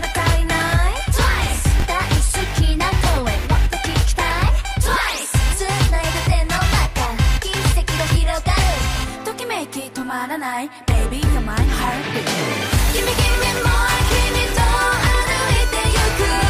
말아 baby you're my heartbeat Give me give me my